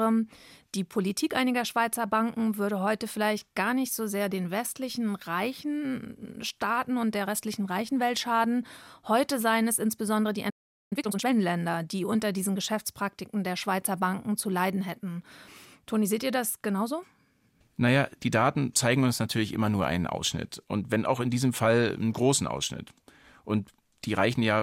anderem, die Politik einiger Schweizer Banken würde heute vielleicht gar nicht so sehr den westlichen reichen Staaten und der restlichen reichen Welt schaden. Heute seien es insbesondere die Entwicklungs- und Schwellenländer, die unter diesen Geschäftspraktiken der Schweizer Banken zu leiden hätten. Toni, seht ihr das genauso? Naja, die Daten zeigen uns natürlich immer nur einen Ausschnitt und wenn auch in diesem Fall einen großen Ausschnitt. Und die reichen ja